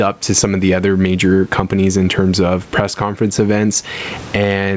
up to some of the other major companies in terms of press conference events. And